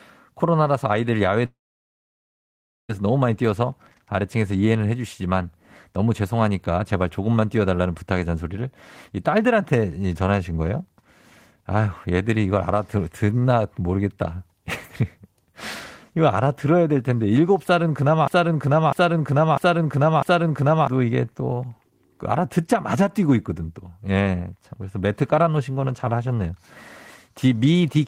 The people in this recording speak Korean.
코로나라서 아이들 야외에 집에서 너무 많이 뛰어서 아래층에서 이해는 해주시지만 너무 죄송하니까 제발 조금만 뛰어달라는 부탁의 잔소리를 이 딸들한테 전하신 거예요. 아휴 얘들이 이걸 알아듣나 들 모르겠다. 이거 알아들어야 될 텐데 일곱 살은 그나마 이게 또 그 알아듣자마자 뛰고 있거든 또. 예. 참 그래서 매트 깔아놓으신 거는 잘 하셨네요. D,